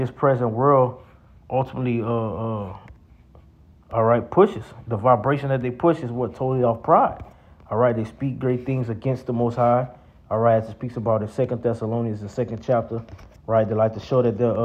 this present world ultimately, uh, uh, all right, pushes. The vibration that they push is what totally off pride. All right, they speak great things against the Most High. All right, as it speaks about in Second Thessalonians, the second chapter. Right, they like to show that uh,